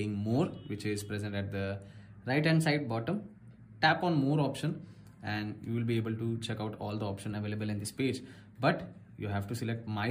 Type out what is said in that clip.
more which is present at the right hand side bottom tap on more option and you will be able to check out all the option available in this page but you have to select my